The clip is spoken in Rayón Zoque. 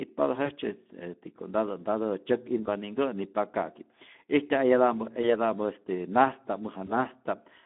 itpatä jejtzye, este este tiko ntatä ntatä tzyäk'inpa ninhkä ni paka'kij, ijtya' eyata'mpä eyata'mpa este nasta'p mäja nasta'p